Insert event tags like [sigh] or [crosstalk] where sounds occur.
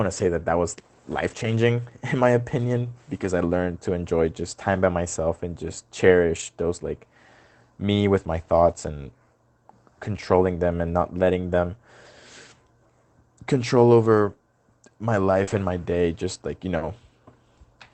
to say that that was life changing [laughs] in my opinion because I learned to enjoy just time by myself and just cherish those like me with my thoughts and controlling them and not letting them control over my life and my day just like you know